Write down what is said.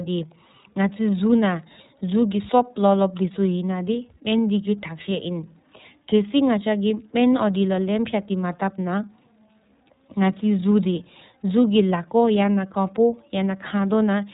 མེན་དེ་གི་ཐུགས་ཞེ་ཨིན་ཁསཱ་ཆོ་གི་མེན་ཨོ་དི་ལོ་ལེམ་པཉ་ཏི་བལ་ཏའི་ན་ང་ཆི་ཇུ་དེ་དགོམ་པོ་ཁ་དོ་ན་ཧེ་ཆི་མ་དེ་ཆོ་ལེམ་པཉ་ཏི་ཐགས་མེ་ཆུ་ཨོ་ཏེ་མེན་ཏ་བེ་ཧེན་གྱི་མེ་དི་ལེམ་བེཡ་ལྱ་མེན་ཨོ་དི་གི་ཏོམ་གཅི་གཅི་དི་ཐ་གོ་དྲེལ་ལ་ཏ་ཏི་ཨོ་དི་ཅུཅི་ན་སུ་གུ་པོ་ལེ་ཏི་ཁེཐ་ཧེ་།